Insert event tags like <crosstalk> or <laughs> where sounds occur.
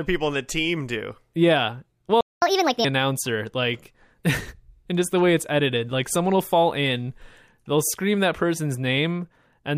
people in the team do. Yeah. Well, even like the announcer, like, <laughs> and just the way it's edited, like someone will fall in, they'll scream that person's name, and